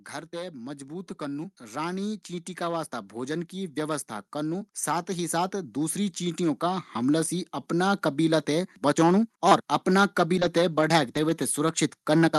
घर ते मजबूत कन्नू सुरक्षा टुकड़ी तैयार कन्नू भोजन की व्यवस्था कन्नू और बाहरी खतरों सी बचण का वास्ता प्लान बणोंणु और रानी चींटी